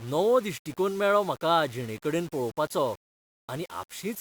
नवो दिश्टिकोण मेळ्ळो म्हाका जिणेकडेन पळोवपाचो, आनी आपशींच